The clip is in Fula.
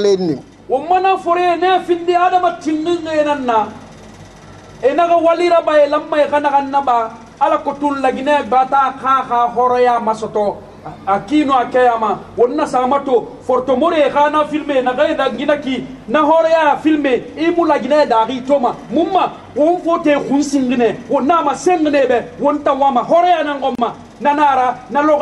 leydi ndi wommana fore ne finde adama tinnino enanna e naga waliraɓa e lamma e kanakannaɓa ala ko tun laguine bata kaha horoya masoto akino akeyama wonna samato forto more khana filme na gaida ginaki na hore ya filme imula gine dari toma mumma won fote khunsingne wonna ma sengne be wonta wama hore ya nangoma nanara na loge